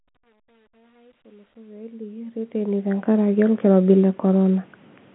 Keirorie taata orais olosho pee eliki reteni tenkaraki olkirobi le korona.